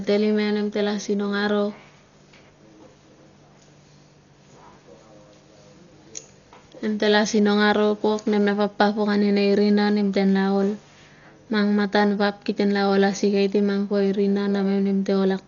setel imen nemtel sinongaro nemtela sinong aro pok nem la papapok ane nei rina nem taral ol mangmatan vap mangmatan vap kitenala ol asikei si mang fo i rina namem nemte ol